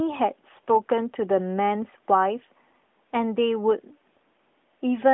had spoken to the man's wife and they would even